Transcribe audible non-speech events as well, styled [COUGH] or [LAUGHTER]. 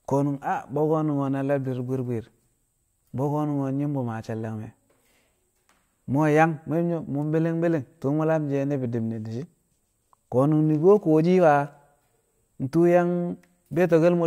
ko̱nṵng [UNINTELLIGIBLE] bwi̱ye̱ ko̱nṵngo̱ na le̱bdi̱r bwi̱r bwi̱r, bu̱wo̱ ko̱nu̱ng o̱ nyi̱m bu̱ maa she̱l- dangmẹ, mṵ we̱ yang mṵ we̱ nyṵwo̱ mṵ mbi̱li̱ng bi̱li̱gn tṵṵ mṵ lamshi̱ e̱ ni̱bi̱ di̱b ni̱n di̱shi̱n, ko̱nṵng ni̱bi̱ we̱ kuwo shi̱ faa ntṵṵ yang mbi̱yo̱to̱ke̱l mo̱